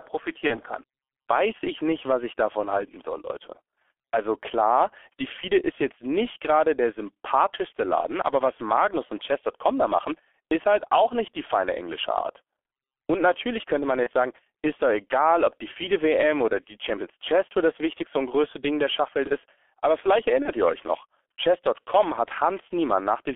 profitieren kann weiß ich nicht, was ich davon halten soll, Leute. Also klar, die FIDE ist jetzt nicht gerade der sympathischste Laden, aber was Magnus und Chess.com da machen, ist halt auch nicht die feine englische Art. Und natürlich könnte man jetzt sagen, ist doch egal, ob die FIDE WM oder die Champions Chess Tour das wichtigste und größte Ding der Schachwelt ist, aber vielleicht erinnert ihr euch noch. Chess.com hat Hans Niemann nach den